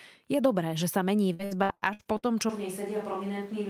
Je dobré, že sa mení väzba až po tom, čo v nej sedia prominentní ľudia?